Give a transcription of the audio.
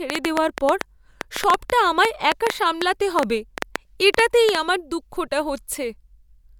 ছেড়ে দেওয়ার পর সবটা আমায় একা সামলাতে হবে এটাতেই আমার দুঃখটা হচ্ছে।